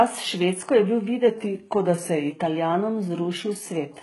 s Švedsko je bil videti, kot da se je Italijanom zrušil svet.